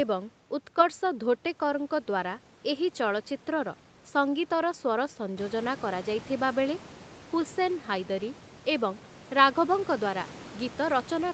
ଏବଂ ଉତ୍କର୍ଷ ଧୋଟେକର୍‌ଙ୍କ ଦ୍ୱାରା ଏହି ଚଳଚ୍ଚିତ୍ରର ସଙ୍ଗୀତର ସ୍ୱର ସଂଯୋଜନା କରାଯାଇଥିବା ବେଳେ ହୁସେନ୍ ହାଇଦରୀ ଏବଂ ରାଘବଙ୍କ ଦ୍ୱାରା ଗୀତ ରଚନା